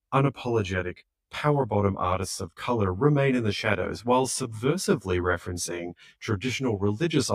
unapologetic, power bottom artists of color remain in the shadows while subversively referencing traditional religious